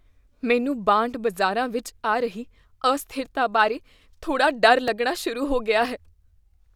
ਮੈਨੂੰ ਬਾਂਡ ਬਾਜ਼ਾਰਾਂ ਵਿੱਚ ਆ ਰਹੀ ਅਸਥਿਰਤਾ ਬਾਰੇ ਥੋੜ੍ਹਾ ਡਰ ਲੱਗਣਾ ਸ਼ੁਰੂ ਹੋ ਗਿਆ ਹੈ।